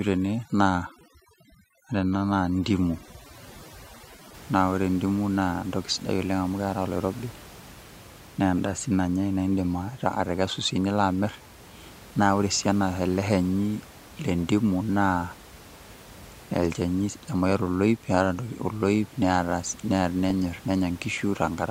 tene naa ore ena naa ndimu naa ore ndimu[cd] na sidai amu ear oloirobi, naa edaa si nanyae amu idim atekesu nilo si aamir, na ore si ele shani le ndimu ochani amu eata oloip neata si nenya si nkishu enkata